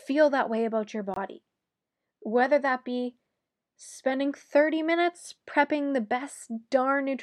feel that way about your body. Whether that be spending 30 minutes prepping the best darn